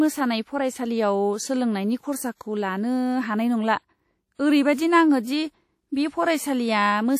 मोसानाय फरायसालियाव सोलोंनायनि खर्साखौ लानो हानाय नंला! ओरैबादि नाङो दि बे फरायसालिआ